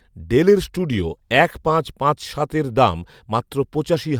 ডেলের স্টুডিও এক পাঁচ পাঁচ সাতে দাম মাত্র পঁচাশি